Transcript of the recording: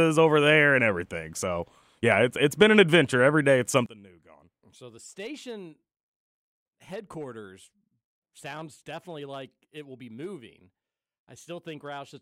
over there and everything. So yeah, it's it's been an adventure. Every day it's something new gone. So the station headquarters sounds definitely like it will be moving. I still think Roush, it's